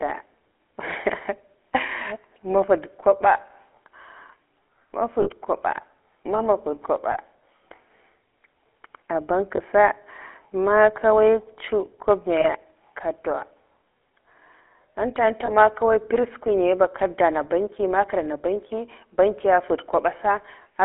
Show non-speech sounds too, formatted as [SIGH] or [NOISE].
[LAUGHS] nga nfwud kwoba man nka nfwud kwoba ah bank'sa man nka woy nchow kwoba ngaya nka dow en ntenta man nka pir skwi ngaya ba nka dan'na banki man nka dan'na banki, bankiya n' nfwud kwobsa